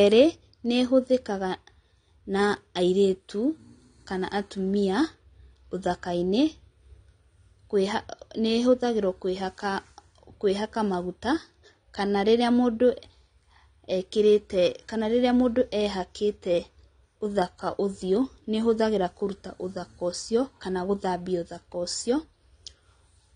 Kerĩ, nĩ ĩhũthĩkaga na airĩtu, kana atumia ũthaka-inĩ, kwĩhaka, nĩ ĩhũthagĩrwo kwĩhaka, kwĩhaka maguta kana rĩrĩa mũndũ ekĩrĩte kana rĩrĩa mũndũ ehakĩte ũthaka ũthiũ, nĩ ũhũthagĩra kũruta ũthaka ũcio, kana gũthambia ũthaka ũcio.